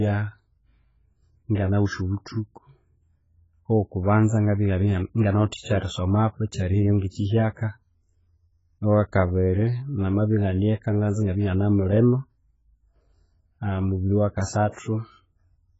inganawithe obuthuku owokubanza nganza engabya enganawithe ekyerisoma ekyeryigha nge kihyaka owakabiri ngamabya enganeka nganza engabya enganimulhima, omubiri owakasathu